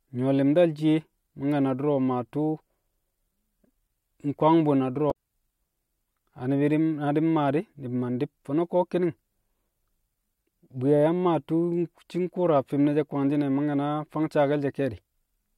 nyu̱wo̱ li̱mdal shiye mangke̱ na du̱ro̱ maa tṵṵ nkwang bu̱ na du̱ro̱ A ni̱bi̱ di̱ m- a di̱ mmaa di̱, ni̱bi̱ ma ndi̱b, fo̱no̱ ko̱ ki̱ni̱ng, bwi̱ye̱ yang maa̱ tṵṵ wu̱ shi̱ nku̱u̱ra a fi̱m ne̱ she̱ kwangshi̱n e̱ mangke̱ na fang saake̱l she̱ ke̱e̱di̱.